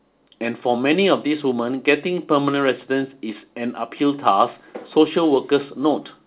and for many of these women getting permanent residence is an uphill task social workers note